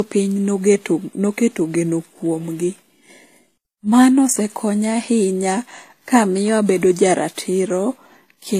jopiny noketo geno kuomgi. Mano osekonya ahinya kamiya abedo ja ratiro